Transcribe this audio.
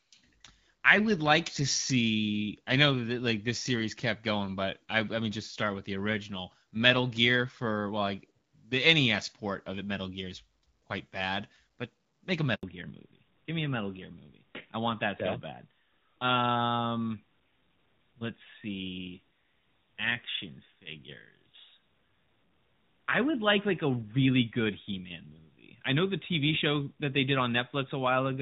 I would like to see I know that like this series kept going, but I I mean just start with the original Metal Gear for well like the NES port of it, Metal Gear is quite bad, but make a Metal Gear movie. Give me a Metal Gear movie. I want that okay. so bad. Um, let's see, action figures. I would like like a really good He-Man movie. I know the TV show that they did on Netflix a while ago